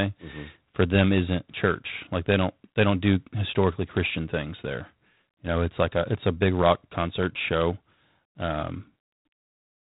mm-hmm. for them isn't church. Like they don't they don't do historically Christian things there. You know, it's like a it's a big rock concert show. Um,